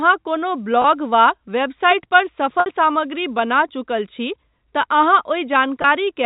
अहाँ कोनो ब्लॉग वा वेबसाइट पर सफल सामग्री बना चुकल छी तँ अहाँ ओहि जानकारीकेँ